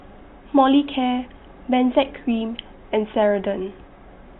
Molicare Benzac Cream and Ceradan